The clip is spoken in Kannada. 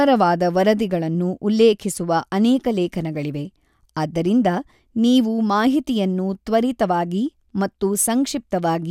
ವಿವರವಾದ ವರದಿಗಳನ್ನು ಉಲ್ಲೇಖಿಸುವ ಅನೇಕ ಲೇಖನಗಳಿವೆ, ಆದ್ದರಿಂದ ನೀವು ಮಾಹಿತಿಯನ್ನು ತ್ವರಿತವಾಗಿ ಮತ್ತು ಸಂಕ್ಷಿಪ್ತವಾಗಿ